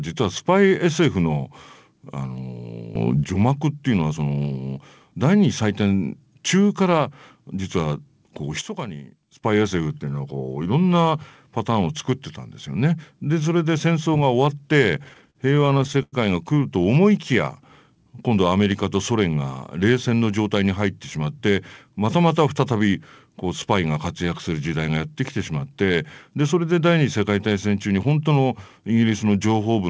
実はスパイ SF の「あの序幕っていうのはその第二祭典中から実はこう密かにスパイセグっていうのはこういろんなパターンを作ってたんですよね。でそれで戦争が終わって平和な世界が来ると思いきや今度アメリカとソ連が冷戦の状態に入ってしまってまたまた再びこうスパイが活躍する時代がやってきてしまってでそれで第二次世界大戦中に本当のイギリスの情報部